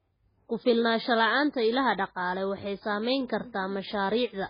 Ku filnaansho la'aanta ilaha dhaqaale waxay saameyn kartaa mashaariicda.